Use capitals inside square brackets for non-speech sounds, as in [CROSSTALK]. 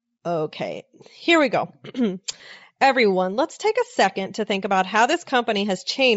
Okay. Here we go. [CLEARS THROAT] Everyone, let's take a second to think about how this company has changed